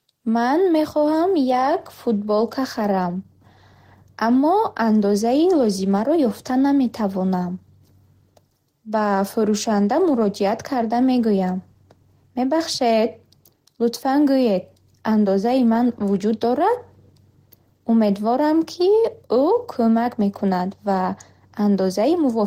Ман мехоҳам як футболка харам, аммо андозаи лозимаро ёфта наметавонам. Ба фурӯшанда муроҷиат карда мегӯям: “Мебахшед, лутфан гӯед, андозаи ман вуҷуд дорад?” Умедворам, ки ӯ кӯмак мекунад ва андозаи